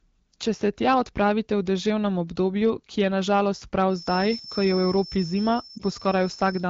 Če se tja odpravite v deževnem obdobju, ki je na žalost prav zdaj, ko je v Evropi zima, bo skoraj vsak